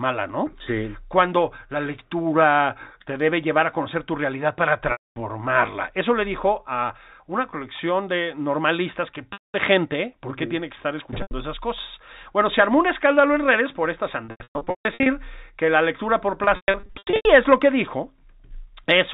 mala, ¿no? Sí. Cuando la lectura te debe llevar a conocer tu realidad para transformarla. Eso le dijo a una colección de normalistas que pobre gente, ¿por qué tiene que estar escuchando esas cosas? Bueno, se armó un escándalo en redes por esta sandez, ¿no? Por decir que la lectura por placer, sí es lo que dijo, es